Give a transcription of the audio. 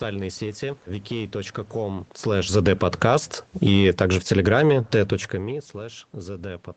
социальные сети vk.com slash zdpodcast и также в Телеграме t.me slash zdpodcast.